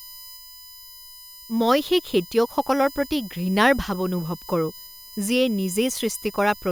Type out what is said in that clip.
মই সেই খেতিয়কসকলৰ প্ৰতি ঘৃণাৰ ভাৱ অনুভৱ কৰোঁ যিয়ে নিজে সৃষ্টি কৰা